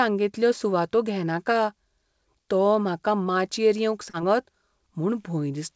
रांगेंतल्यो सुवातो घेनाका. तो म्हाका माचयेर येवंक सांगत म्हूण भंय दिसता